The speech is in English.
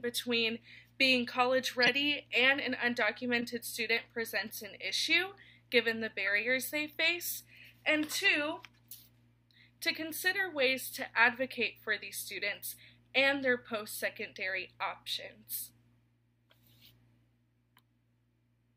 between being college ready and an undocumented student presents an issue given the barriers they face, and two, to consider ways to advocate for these students and their post-secondary options.